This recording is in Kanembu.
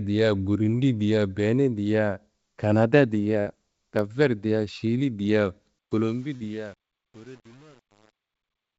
diyea, Burundi diyea, Bene diyea, Kanada diyea, Kap ver diyea, šili diyea, Kolombi diyea, Koreye di nor diyea,